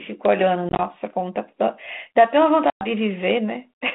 fico olhando. Nossa, como tá tudo. Dá até uma vontade de viver, né?